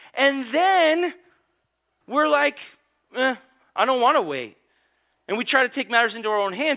And then we're like, eh, I don't want to wait. And we try to take matters into our own hands.